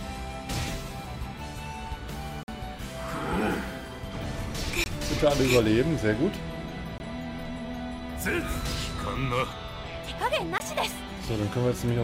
Sind alle überleben? Sehr gut. So, dann können wir jetzt nämlich